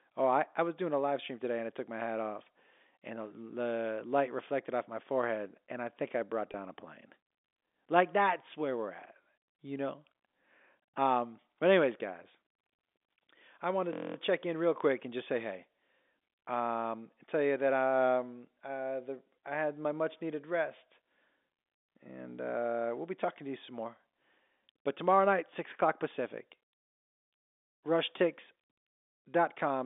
Oh, I, I was doing a live stream today and I took my hat off and the, the light reflected off my forehead and I think I brought down a plane. Like that's where we're at, you know? Um, but anyways, guys, I want to check in real quick and just say, hey, um, tell you that um, uh, the, I had my much needed rest, and uh, we'll be talking to you some more. But tomorrow night, six o'clock Pacific, rushtix.com